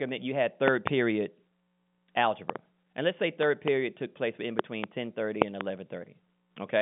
argument, you had third period algebra. And let's say third period took place in between 1030 and 1130. Okay?